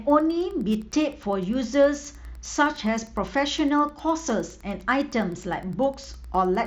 only be tap for uses such as professional courses and items like books or